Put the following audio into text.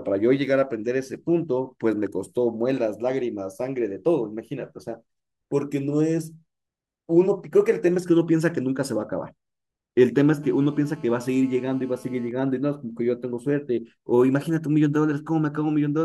para yo llegar a aprender ese punto, pues me costó muelas, lágrimas, sangre, de todo, imagínate, o sea, porque no es, uno, creo que el tema es que uno piensa que nunca se va a acabar. El tema es que uno piensa que va a seguir llegando y va a seguir llegando y no, es como que yo tengo suerte, o imagínate un millón de dólares, ¿cómo me acabo un millón de